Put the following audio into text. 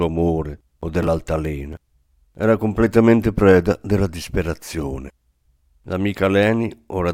amore o dell'altalena, era completamente preda della disperazione. L'amica Leni, ora